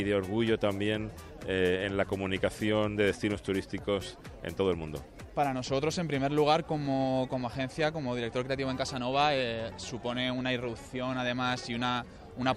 orgullo también eh, en la comunicación de destinos turísticos en todo el mundo. Para nosotros, en primer lugar, como, agencia, como director creativo en Casanova, eh, supone una irrupción además y una, una